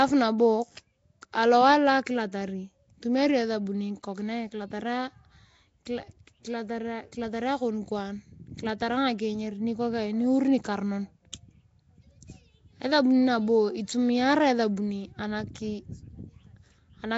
nabo alowae alokulatara humaini iyong esabuni kilataria akon kwaan kilatarea ngakinyir niuy niaronon esabuni nabo itumiara